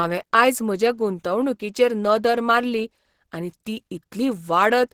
हांवें आयज म्हजे गुंतवणूकीचेर नदर मारली आनी ती इतली वाडत